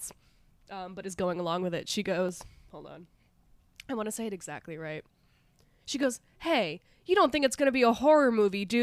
um, but is going along with it. She goes, hold on. I want to say it exactly right. She goes, hey, you don't think it's going to be a horror movie, do